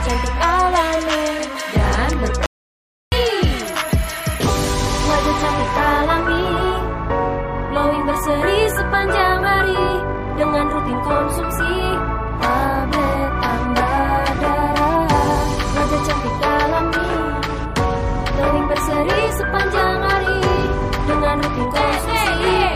cantik alami Dan berprestasi Wajah cantik alami Glowing berseri sepanjang hari Dengan rutin konsumsi sepanjang hari dengan rutin konsumsi